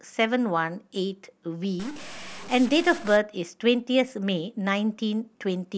seven one eight V and date of birth is twenteith May nineteen twenty